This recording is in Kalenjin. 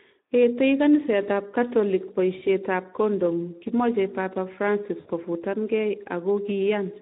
Etei kanisetab katolik poishet ap kondom. Kimochei Papa Francis kofutan gei ako kiiyan